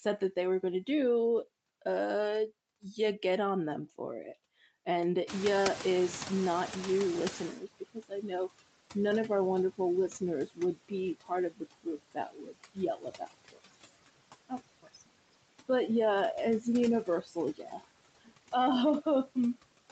said that they were going to do, uh, you get on them for it. And yeah is not you listeners because I know none of our wonderful listeners would be part of the group that would yell about this. Of course not. But yeah, as universal, yeah. Um,